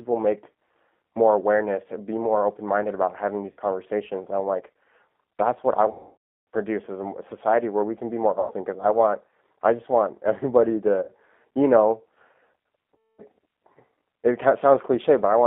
people make more awareness, be more open minded about having these conversations? And I'm like, that's what I produce as a society where we can be more open because I want I just want everybody to you know it sounds cliche but I want